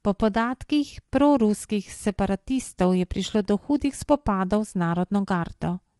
Po podatkih proruskih separatistov je prišlo do hudih spopadov z narodno gardo.